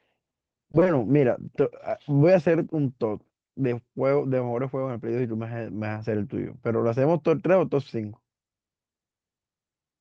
Bueno, mira, te- a- voy a hacer un top de juego, de mejores juegos en el Play 2 y tú me vas, a me vas a hacer el tuyo. Pero lo hacemos top tres o top cinco.